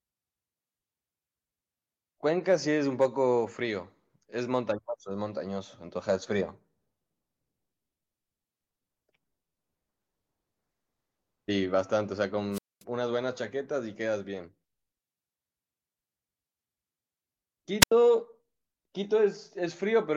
Cuenca sí es un poco frío, es montañoso, es montañoso, entonces es frío. Y bastante, o sea, con unas buenas chaquetas y quedas bien. Quito, Quito es, es frío, pero